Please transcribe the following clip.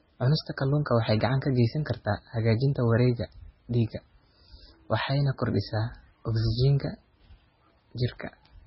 Cunista kalluunka waxay gacan ka geysan kartaa hagaajinta wareegga dhiigga waxayna kordhisaa ogsijiinta jirka.